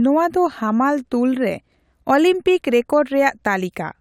ᱱᱚᱣᱟ ᱫᱚ ᱦᱟᱢᱟᱞ ᱛᱩᱞᱨᱮ ᱚᱞᱤᱢᱯᱤᱠ ᱨᱮᱠᱚᱨᱰ ᱨᱮᱭᱟᱜ ᱛᱟᱹᱞᱤᱠᱟ ᱾